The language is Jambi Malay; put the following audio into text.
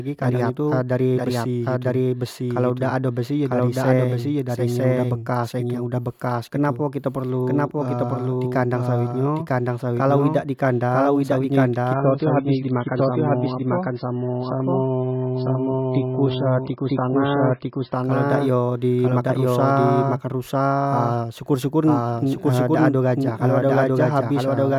lagi kendang nyo tu dari at dari besi gitu kalau dak ado besi yo dari seng, seng udah bekas gitu kenapo kito perlu di kendang sawit nyo, kalau idak di kendang sawit nyo kito itu habis di makan samo apo samo tikus- tikus tanah, kalau dak yo di makan rusa syukur- syukur dak ado gajah, kalau ado gajah habis